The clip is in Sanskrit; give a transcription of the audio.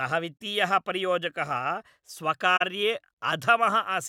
सः वित्तीयः परियोजकः स्वकार्ये अधमः आसीत्।